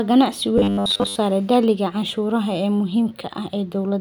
ganacsi weyn oo soo saaraya dakhliga canshuuraha ee muhiimka ah ee dowlada.